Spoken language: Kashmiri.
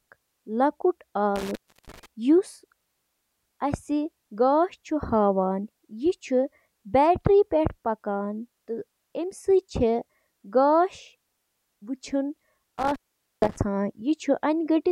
اَہَم جُز تہٕ تِم کِتھ کٔنۍ چھِ اِکہٕ وٹہٕ کٲم کران تِمَن منٛز چھِ drive train, crank set, bottom bracket, brakes, wheel تہٕ